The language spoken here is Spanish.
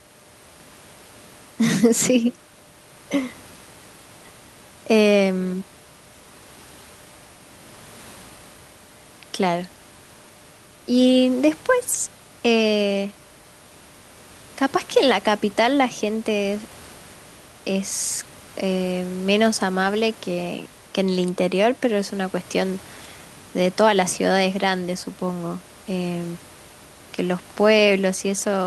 sí, em, claro. Y después, eh, capaz que en la capital la gente es, es, eh, menos amable que, que en el interior, pero es una cuestión de todas las ciudades grandes, supongo. Em, que los pueblos y eso,